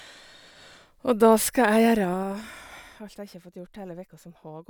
Og da skal jeg gjøre alt jeg ikke fått gjort hele vekka som har